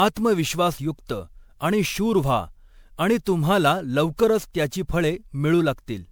आत्मविश्वासयुक्त आणि शूर व्हा आणि तुम्हाला लवकरच त्याची फळे मिळू लागतील.